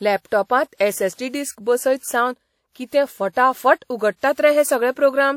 लॅपटॉपांत SSD. Disk बसयत सावन कितें फटाफट उगडटात रे सगळे प्रॉग्राम्स.